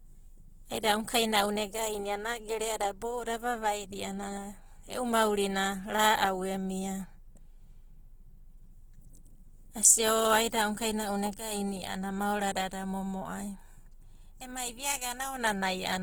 Aida'una kaina'una againa a'ana a'a gere'ada boudadai avavaidia a'anana e'u maurina ra'au emia. Asia o aida'una kaina'una egainia a'ana maoradada momo'ai. Emai va iagana aonanai